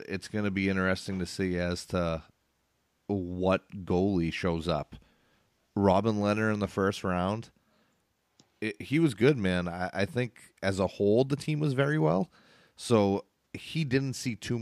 it's going to be interesting to see as to what goalie shows up. Robin Lehner in the first round it, he was good, man. I, I think as a whole, the team was very well. So he didn't see too